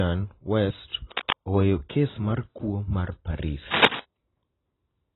West oweyo kes mar kuo mar Paris